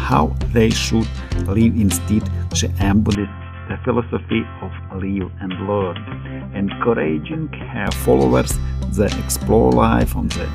how they should live. Instead, she embodies the philosophy of live and learn, encouraging her followers to explore life on their